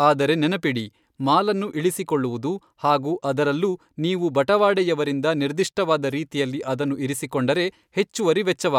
ಆದರೆ ನೆನಪಿಡಿ, ಮಾಲನ್ನು ಇಳಿಸಿಕೊಳ್ಳುವುದು, ಹಾಗು ಅದರಲ್ಲೂ ನೀವು ಬಟವಾಡೆಯವರಿಂದ ನಿರ್ದಿಷ್ಟವಾದ ರೀತಿಯಲ್ಲಿ ಅದನ್ನು ಇರಿಸಿಕೊಂಡರೆ, ಹೆಚ್ಚುವರಿ